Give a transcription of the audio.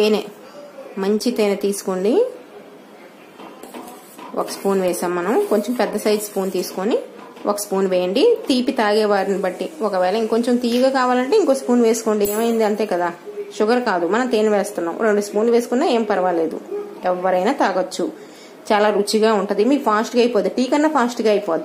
తేనె మంచి తేనె తీసుకోండి ఒక స్పూన్ వేసాం మనం కొంచెం పెద్ద సైజ్ స్పూన్ తీసుకొని ఒక స్పూన్ వేయండి తీపి తాగే వారిని బట్టి ఒకవేళ ఇంకొంచెం తీయగా కావాలంటే ఇంకో స్పూన్ వేసుకోండి ఏమైంది అంతే కదా షుగర్ కాదు మనం తేనె వేస్తున్నాం రెండు స్పూన్లు వేసుకున్నా ఏం పర్వాలేదు ఎవరైనా తాగొచ్చు చాలా రుచిగా ఉంటుంది మీకు ఫాస్ట్గా అయిపోద్ది టీ కన్నా ఫాస్ట్గా అయిపోద్ది